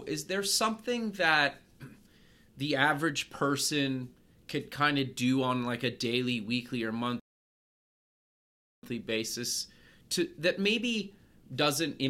is there something that the average person could kind of do on like a daily, weekly, or monthly basis to that maybe doesn't